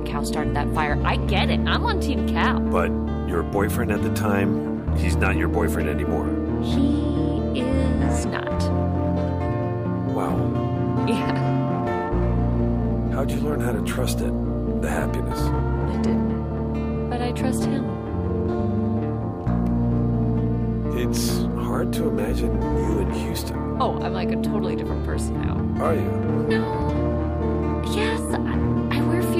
cow started that fire. I get it. I'm on Team Cow. But your boyfriend at the time, he's not your boyfriend anymore. He How'd you learn how to trust it? The happiness? I didn't. But I trust him. It's hard to imagine you in Houston. Oh, I'm like a totally different person now. Are you? No. Yes, I, I wear